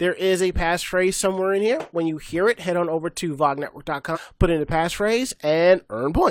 there is a passphrase somewhere in here when you hear it head on over to vognetwork.com put in the passphrase and earn points